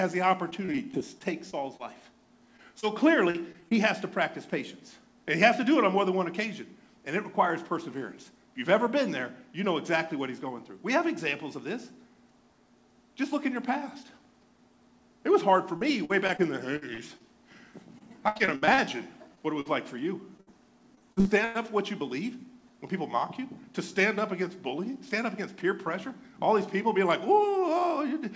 has the opportunity to take Saul's life. So clearly, he has to practice patience. And he has to do it on more than one occasion. And it requires perseverance. If you've ever been there, you know exactly what he's going through. We have examples of this. Just look in your past. It was hard for me way back in the haze. I can't imagine what it was like for you. To stand up for what you believe when people mock you, to stand up against bullying, stand up against peer pressure, all these people being like, "Ooh,"